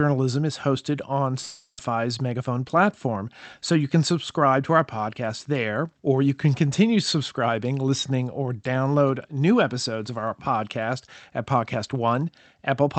Journalism is hosted on Spotify's Megaphone platform, so you can subscribe to our podcast there, or you can continue subscribing, listening, or download new episodes of our podcast at Podcast One, Apple